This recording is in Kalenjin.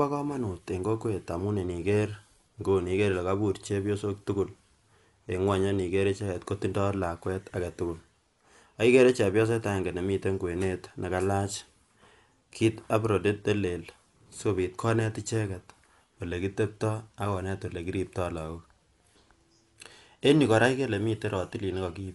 komonut en kowet amun inkere Nguni ikere Ile koimur chepyosok tukul en ngueny AK iniker icheket kotindoi lakwet agetukul ak ikere chepyoset agenge nemiten kwenet nekailach kit apronit nelel sikobit konet icheket ole kite pto akotet ole kirupto lokok. En yuu Koraa ikere Ile miten rotilit nekokiib